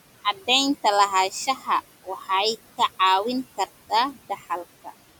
Cadaynta lahaanshaha waxay kaa caawin kartaa dhaxalka.